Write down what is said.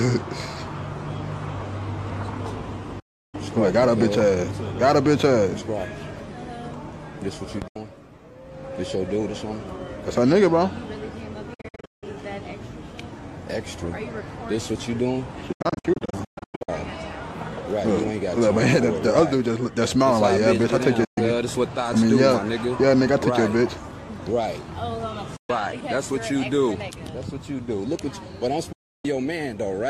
Look, got a bitch ass. Got a bitch ass. Right. This what you doing? This your dude or something? That's our nigga, bro. Extra. This what you doing? She kind of cute though. Right. Right, look, you ain't got look, man, the, the other dude just are smiling like, yeah, bitch, I take your nigga. Yeah, what thoughts I mean, do, yeah, my nigga. Yeah, nigga, I take right. your bitch. Right. Oh, right. That's what you do. That's what you do. Look at you. But I'm supposed your man, though,